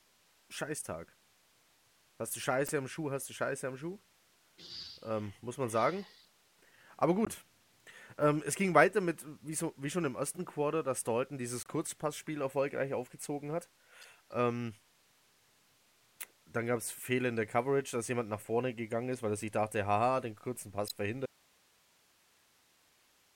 Scheißtag. Hast du Scheiße am Schuh, hast du Scheiße am Schuh. Ähm, muss man sagen. Aber gut. Ähm, es ging weiter mit, wie, so, wie, schon im ersten Quarter, dass Dalton dieses Kurzpassspiel erfolgreich aufgezogen hat. Ähm, dann gab es fehlende Coverage, dass jemand nach vorne gegangen ist, weil er sich dachte, haha, den kurzen Pass verhindere